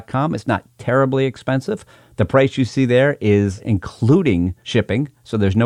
It's not terribly expensive. The price you see there is including shipping, so there's no